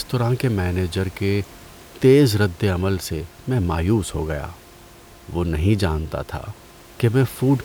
Restaurant کے manager کے تیز ردعمل سے میں مایوس ہو گیا۔ وہ نہیں جانتا تھا کہ میں فوڈ